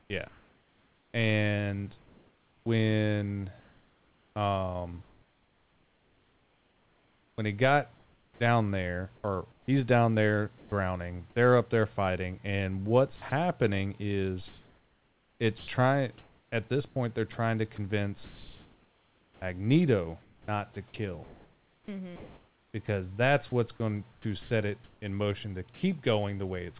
Yeah. And when um when he got down there or he's down there drowning, they're up there fighting and what's happening is it's trying at this point they're trying to convince Magneto not to kill. hmm Because that's what's going to set it in motion to keep going the way it's